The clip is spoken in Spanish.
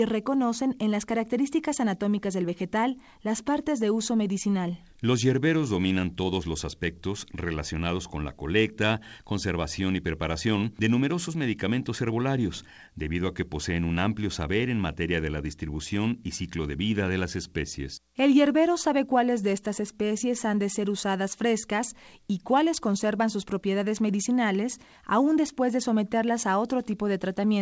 reconocen en las características anatómicas del vegetal las partes de uso medicinal. Los hierberos dominan todos los aspectos relacionados con la colecta, conservación y preparación de numerosos medicamentos herbolarios, debido a que poseen un amplio saber en materia de la distribución y ciclo de vida de las especies. El hierbero sabe cuáles de estas especies han de ser usadas frescas y cuáles conservan sus propiedades medicinales, aún después de someterlas a otro tipo de tratamientos.